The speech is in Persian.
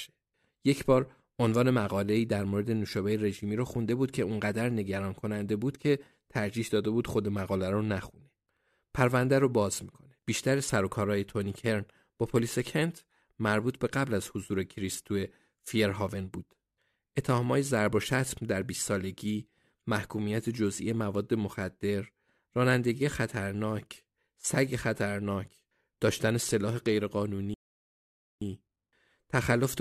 یک بار عنوان مقاله‌ای در مورد نوشابه رژیمی رو خونده بود که اونقدر نگران کننده بود که ترجیح داده بود خود مقاله رو نخونه پرونده رو باز میکنه بیشتر سر و کارهای تونی کرن با پلیس کنت مربوط به قبل از حضور کریس توی فیرهاون بود اتهامای ضرب و شتم در 20 سالگی محکومیت جزئی مواد مخدر رانندگی خطرناک سگ خطرناک داشتن سلاح غیرقانونی تخلف تو